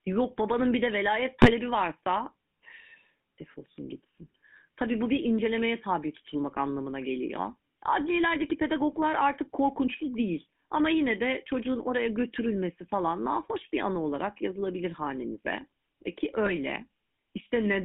Yok babanın bir de velayet talebi varsa üf, defolsun gitsin. Tabii bu bir incelemeye tabi tutulmak anlamına geliyor. Adliyelerdeki pedagoglar artık korkunçlu değil. Ama yine de çocuğun oraya götürülmesi falanla hoş bir anı olarak yazılabilir hanenize. E ki öyle. İşte